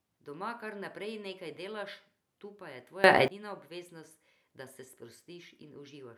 Doma kar naprej nekaj delaš, tu pa je tvoja edina obveznost, da se sprostiš in uživaš.